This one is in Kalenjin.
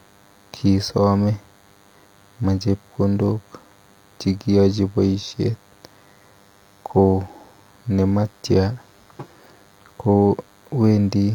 kisome. Machepkondok che kiachi boishet ko nematia kewendi